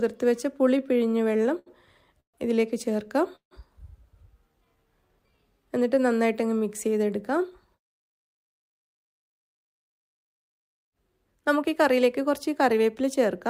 കുതിർത്ത് വെച്ച പുളി പിഴിഞ്ഞ വെള്ളം ഇതിലേക്ക് ചേർക്കാം എന്നിട്ട് നന്നായിട്ടങ്ങ് മിക്സ് ചെയ്തെടുക്കാം നമുക്ക് ഈ കറിയിലേക്ക് കുറച്ച് കറിവേപ്പില ചേർക്കാം